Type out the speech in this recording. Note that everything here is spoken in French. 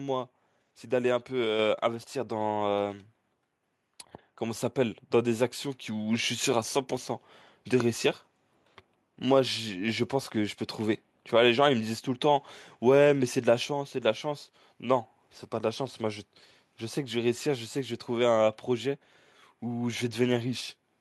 moi, c'est d'aller un peu euh, investir dans, euh, comment ça s'appelle? Dans des actions qui, où je suis sûr à 100% de réussir. Moi, je, je pense que je peux trouver. Tu vois, les gens, ils me disent tout le temps, ouais, mais c'est de la chance, c'est de la chance. Non, c'est pas de la chance. Moi, je, je sais que je vais réussir, je sais que je vais trouver un projet où je vais devenir riche.